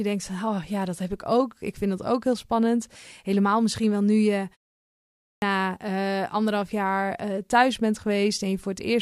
denkt, oh ja, dat heb ik ook. Ik vind dat ook heel spannend. Helemaal misschien wel nu je corona eh, anderhalf jaar thuis bent geweest en je voor het eerst